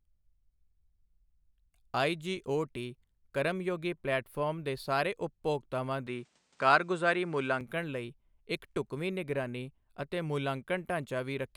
iGOT Karmayogi platform ਦੇ ਸਾਰੇ ਉਪਭੋਗਤਾਵਾਂ ਦੀ ਕਾਰਗੁਜ਼ਾਰੀ ਮੁਲਾਂਕਣ ਲਈ ਇੱਕ ਢੁੱਕਵੀਂ ਨਿਗਰਾਨੀ ਅਤੇ ਮੁਲਾਂਕਣ ਢਾਂਚਾ ਵੀ ਰੱਖਿਆ